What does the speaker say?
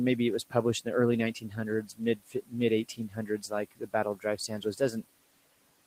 maybe it was published in the early 1900s, mid mid 1800s, like the Battle of Dryfe Sands was, doesn't